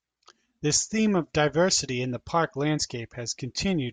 This theme of diversity in the park landscape has continued